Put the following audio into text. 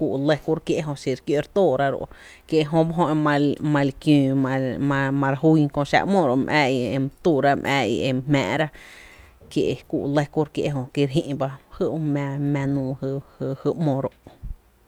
kúú’ lɇ kié’ jö xiro re kiö’ re tóóra ro’ kie’ ejöba jö e mal kiöö ma ma re jún köö xá’ ‘mó ro’ my ää í’ e my túra my ää í’ e my jmⱥⱥ’ra kié’ kúú’ lɇ kuro’ kié’ jö ki e re jï’ ba jy mⱥⱥ nuu jy ‘mo ro’.